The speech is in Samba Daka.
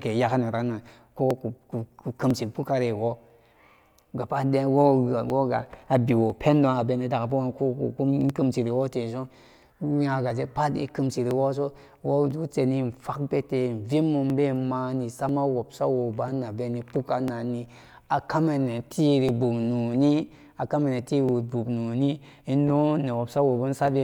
yagarannan ko kuku kam shi póógare wóó gaba daya wóó wóó ga abiwóó pendon abene daga kokun kemshikare wóó teso inyagaje pat ishiri wóóso wóó usani infagbete ivid mumbe mani sama wubsawobu abene póógan nanni kamanntiri bumnóóni akamana nanti ribum nóóni ino newobsanawóóbu insanbenen